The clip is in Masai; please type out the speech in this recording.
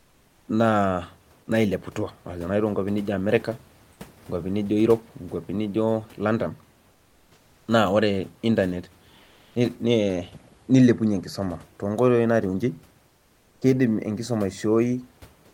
naailepu ashu naa toonkwapi nijo America, nkwapi ni Europe, nkwapi nijo London. Naa ore internet nilepunye enkisuma too nkoitoi naatiu inji, kiidim enkisuma aishooi